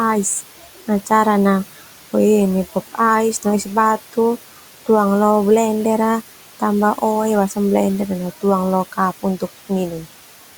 Ice macarana no es batu tao leo blender tambah loe basa sona blender ho tuang lo cup untuk ninu.